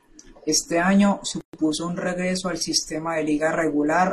Este año supuso un regreso al sistema de liga regular